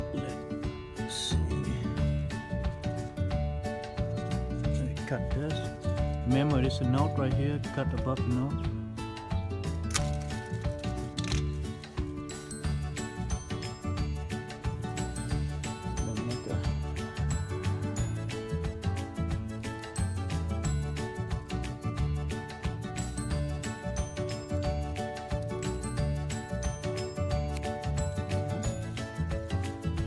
see. cut this. Remember, there's a note right here. Cut above the note.